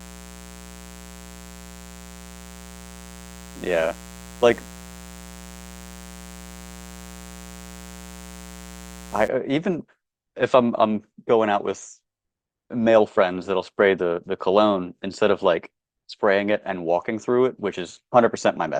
yeah, like I uh, even if I'm I'm going out with male friends that'll spray the the cologne instead of like spraying it and walking through it, which is 100% my